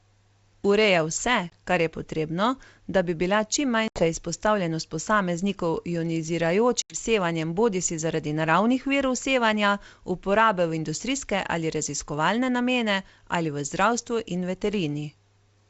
Ureja vse, kar je potrebno, da bi bila čim manjša izpostavljenost posameznikov ionizirajočim sevanjem bodisi zaradi naravnih virov sevanja, uporabe v industrijske ali raziskovalne namene ali v zdravstvu in veterini.